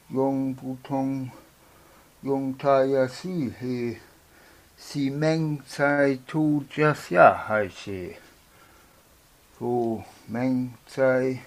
yong bu tong yong ta ye he xi meng zai tu jia xia hai shi Meng Zai